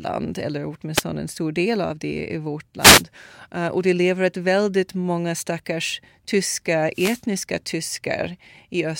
land, eller åtminstone en stor del av det är vårt land. Uh, och det lever ett väldigt många stackars tyska, etniska tyskar i